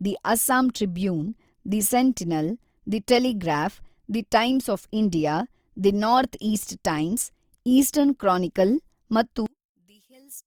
the Assam Tribune, the Sentinel, the Telegraph, the Times of India, the North East Times, Eastern Chronicle ಮತ್ತು the hills